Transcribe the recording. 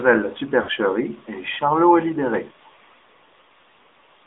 révèle la supercherie et Charlot est libéré.